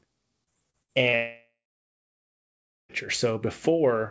and temperature. So before